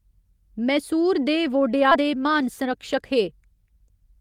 मैसूर दे वोडेयार दे महान संरक्षक हे।